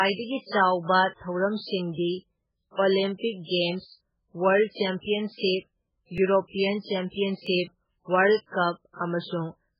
ꯈ꯭ꯋꯥꯏꯗꯒꯤ ꯆꯥꯎꯕ ꯊꯧꯔꯝꯁꯤꯡꯗꯤ Olympic games, world championship, European championship, world cup ꯑꯃꯁꯨꯡ